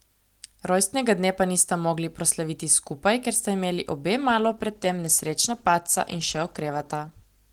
Rojstnega dne pa nista mogli proslaviti skupaj, ker sta imeli obe malo pred tem nesrečna padca in še okrevata.